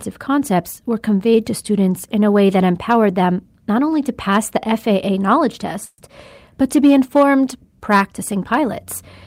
concepts were conveyed to students in a way that empowered them not only to pass the FAA knowledge test, but to be informed practicing pilots.